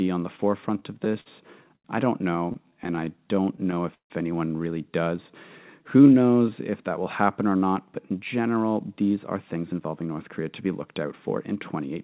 be on the forefront of this? I don't know, and I don't know if anyone really does. Who knows if that will happen or not, but in general, these are things involving North Korea to be looked out for in 2018.